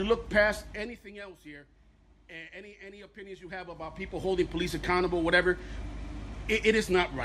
to look past anything else here, and any any opinions you have about people holding police accountable, whatever it, it is not right.